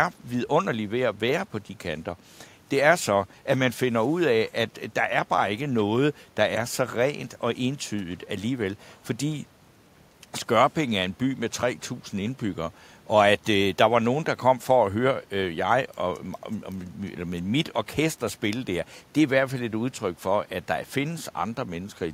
vidunderligt ved at være på de kanter, det er så, at man finder ud af, at der er bare ikke noget, der er så rent og entydigt alligevel. Fordi Skørping er en by med 3.000 indbyggere, og at øh, der var nogen, der kom for at høre øh, jeg og, og, og mit orkester spille der, det er i hvert fald et udtryk for, at der findes andre mennesker i